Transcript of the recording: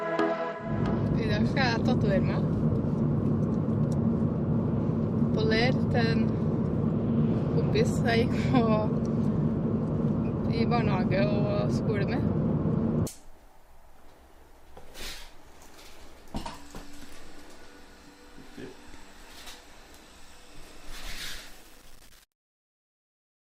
her skal jeg tatovere meg. På leir til en kompis jeg gikk på i barnehage og skole med.